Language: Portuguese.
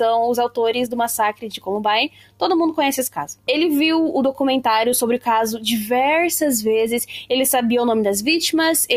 são os autores do massacre de Columbine. Todo mundo conhece esse caso. Ele viu o documentário sobre o caso diversas vezes, ele sabia o nome das vítimas,